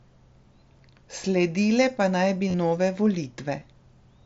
Sledile pa naj bi nove volitve.